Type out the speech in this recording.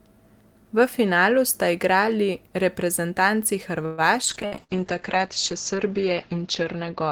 V finalu sta igrali reprezentanci Hrvaške in takrat še Srbije in Črne